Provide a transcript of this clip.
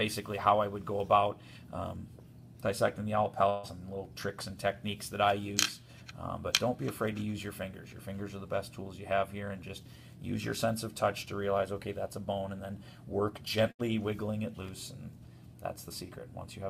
basically how I would go about um, dissecting the owl pellet, some little tricks and techniques that I use. Um, but don't be afraid to use your fingers. Your fingers are the best tools you have here, and just use your sense of touch to realize, okay, that's a bone, and then work gently wiggling it loose, and that's the secret. Once you have